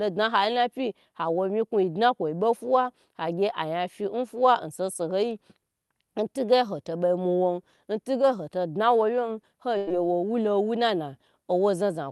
lodna pyi hage miku gni kwo be fuwa agye aya fifuwa nsobo hoyi ntige hoto bomu wo nti'ge hoto dna wowye yi gye wo wulo wit nana owo zaza